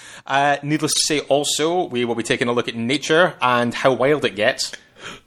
Uh, needless to say, also, we will be taking a look at nature and how wild it gets.